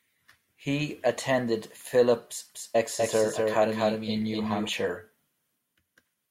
He attended Phillips Exeter Academy in New Hampshire.